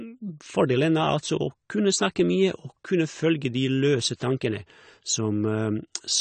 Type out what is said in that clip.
fordelen er altså å kunne snakke mye og kunne følge de løse tankene som